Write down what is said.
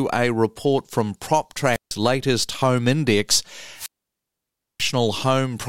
a report from PropTrack's latest home index national home